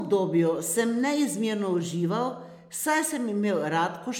obdobju sem neizmerno užival, saj sem imel rad